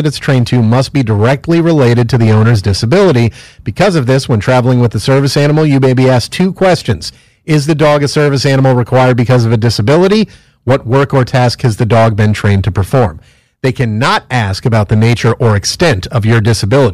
it's trained to must be directly related to the owner's disability. Because of this, when traveling with a service animal, you may be asked two questions. Is the dog a service animal required because of a disability? What work or task has the dog been trained to perform? They cannot ask about the nature or extent of your disability.